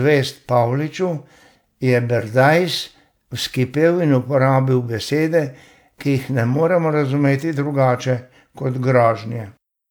zvest Pavliču, je Berdajs vzkipel in uporabil besede, ki jih ne moremo razumeti drugače kot grožnje.